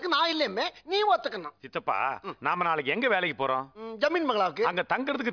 நான் இல்லையுமே நீ ஒத்துக்கணும் சித்தப்பா நாம நாளைக்கு எங்க வேலைக்கு போறோம் ஜமீன் மகளாவுக்கு அங்க தங்குறதுக்கு